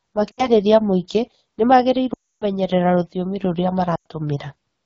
Makĩarĩria mũingĩ, nimagĩrĩirwo nĩkwĩmenyerera rũthiomi rũrĩa maratũmĩra